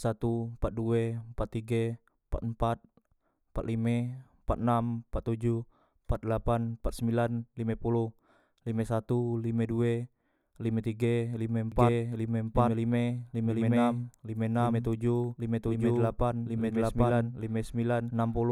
satu empat due empat tige empat empat empat lime empat enam empat tojo empat delapan empat sembilan lime polo lime satu lime due lime tige lime empat lime lime lime enam lime tojo lime delapan lime sembilan, nam